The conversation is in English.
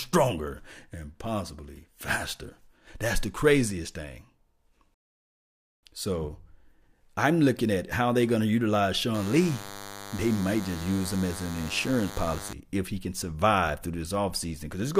stronger and possibly faster. That's the craziest thing. So I'm looking at how they're going to utilize Sean Lee. They might just use him as an insurance policy if he can survive through this offseason because it's going